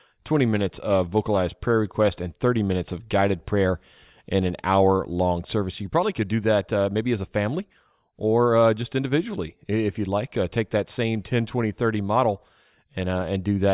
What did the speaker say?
20 minutes of vocalized prayer request, and 30 minutes of guided prayer in an hour long service. You probably could do that uh, maybe as a family or uh, just individually if you'd like. Uh, take that same 10, 20, 30 model and, uh, and do that